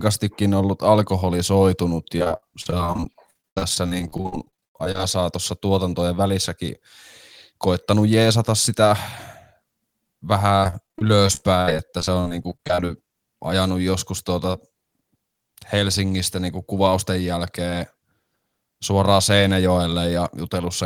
rankastikin ollut alkoholisoitunut ja se on tässä niin kuin ajaa saatossa tuotantojen välissäkin koettanut jeesata sitä vähän ylöspäin, että se on niin kuin käynyt, ajanut joskus tuota Helsingistä niin kuin kuvausten jälkeen suoraan Seinäjoelle ja jutellut sen